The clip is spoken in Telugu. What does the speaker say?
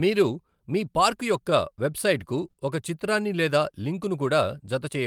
మీరు మీ పార్కు యొక్క వెబ్సైట్ కు ఒక చిత్రాన్ని లేదా లింక్ ను కూడా జతచేయవచ్చు.